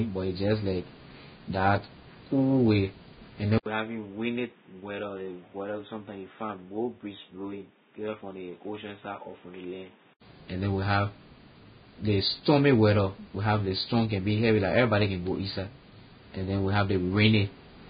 but a just like that cool way and then we having windy weather ley weather sometime you find more breeze blowing either from ley ocean side or from ley land and then we have ley stormy weather we have ley storm can be heavy la everybody can go in side and we have ley rainny